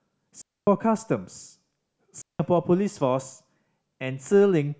Singapore Customs Singapore Police Force and Si Ling